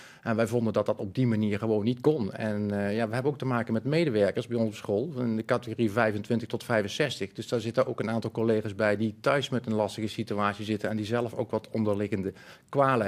En wij vonden dat dat op die manier gewoon niet kon. En eh, ja, we hebben ook te maken met medewerkers bij onze school, in de categorie 25 tot 65. Dus daar zitten ook een aantal collega's bij die thuis met een lastige situatie zitten en die zelf ook wat onderliggende kwalen